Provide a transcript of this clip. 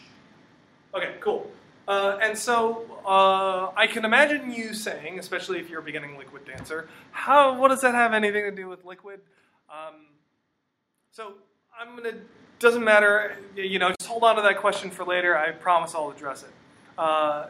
Okay, cool. Uh, and so uh, I can imagine you saying, especially if you're a beginning liquid dancer, how, what does that have anything to do with liquid? Um, so I'm going to doesn't matter, you know, just hold on to that question for later. I promise I'll address it. Uh,